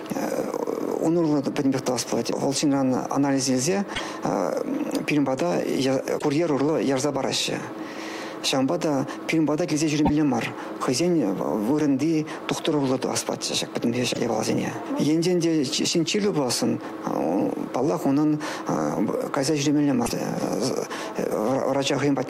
онурлы ол үшін ран анализ елзе пирмбада курьер урлы ярза барашы Шамбада пирмбада килсе жүрмелле мар. Хызен вырынды тухтыр урлы аспатча шак пөтүн шак ебалзене. Енден де шинчилу болсын. Аллах унын кайса жүрмелле мар. Э, э, врача хыйм батне